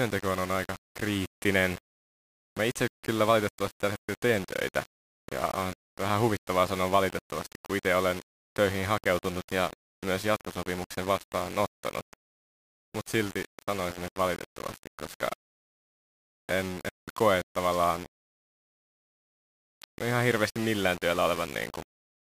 työntekoon on aika kriittinen. Mä itse kyllä valitettavasti tällä hetkellä teen töitä. Ja on vähän huvittavaa sanoa valitettavasti, kun itse olen töihin hakeutunut ja myös jatkosopimuksen vastaan ottanut, Mutta silti sanoisin, että valitettavasti, koska en, en koe tavallaan no ihan hirveästi millään työllä olevan niin kuin,